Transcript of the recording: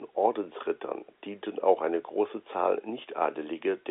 Ordensrittern dienten auch eine große Zahl Nichtadelige dem